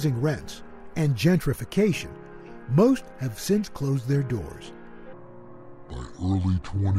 rents and gentrification, most have since closed their doors. By early